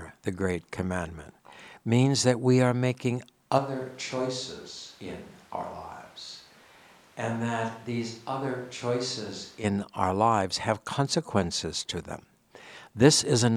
the great commandment means that we are making other choices in our lives, and that these other choices in our lives have consequences to them. This is